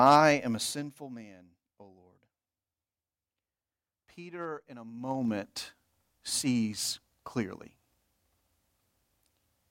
I am a sinful man, O Lord. Peter, in a moment, sees clearly.